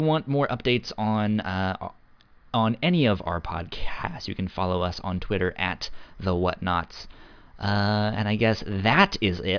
want more updates on uh, on any of our podcasts, you can follow us on Twitter at the Whatnauts. Uh, and I guess that is it